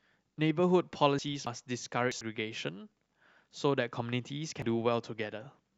neighbourhood policies must discourage segregation so that communities can do well together